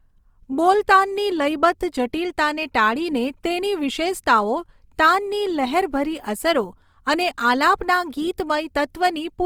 બોલતાનની લયબદ્ધ જટિલતાને ટાળીને તેની વિશેષતાઓ તાનની લહેરભરી અસરો અને આલાપના ગીતમય તત્ત્વની